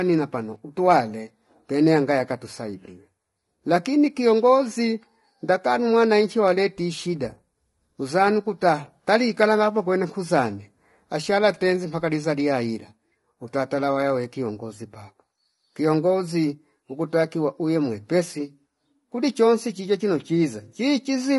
panina pano utuwale pene yanga yaka tusaidia lakini kiongozi ndatalu mwananchi waleti shida uzanu kuta kali ikalala pono kuzanye ashala tenze paka dizalia ila utatala waya weke kiongozi papo. Kiongozi ukutakiwa uwe mwepesi kuli chonsi chiche chino chiza si chizi